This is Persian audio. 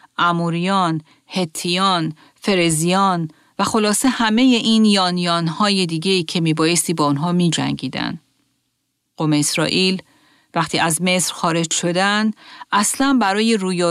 اموریان، هتیان، فرزیان و خلاصه همه این یانیان های دیگه که میبایستی با آنها می جنگیدن. قوم اسرائیل وقتی از مصر خارج شدن اصلا برای